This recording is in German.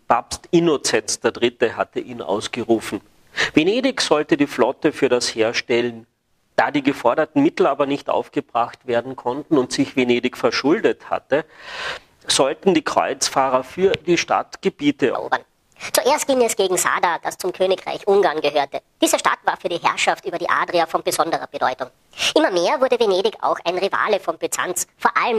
Papst Innozenz III. hatte ihn ausgerufen. Venedig sollte die Flotte für das herstellen. Da die geforderten Mittel aber nicht aufgebracht werden konnten und sich Venedig verschuldet hatte, sollten die Kreuzfahrer für die Stadt Gebiete erobern. Zuerst ging es gegen Sada, das zum Königreich Ungarn gehörte. Diese Stadt war für die Herrschaft über die Adria von besonderer Bedeutung. Immer mehr wurde Venedig auch ein Rivale von Byzanz, vor allem